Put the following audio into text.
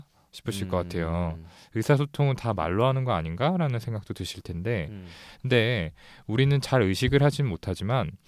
싶으실 음. 것 같아요. 음. 의사소통은 다 말로 하는 거 아닌가라는 생각도 드실 텐데, 음. 근데 우리는 잘 의식을 하진 못하지만